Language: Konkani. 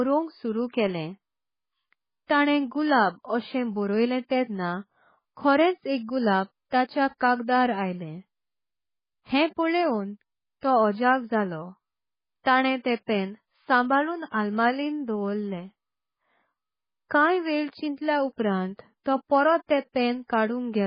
बोरवंक सुरू केलें ताणें गुलाबों। वरे बोराइलें तेदना कोरोंच एक गुलाब ताचे कागदार आलें हे। पोल्लें तो ओजप झालो ताणें तें पेन संभाळूं अल्मारिन। दोवलें काय वेळ चिंतलें उपरांत तो परत पेन काडुंक